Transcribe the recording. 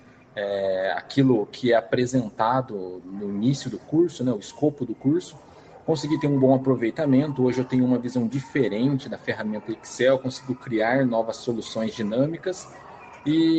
é, aquilo que é apresentado no início do curso, né, o escopo do curso consegui ter um bom aproveitamento. Hoje eu tenho uma visão diferente da ferramenta Excel, consigo criar novas soluções dinâmicas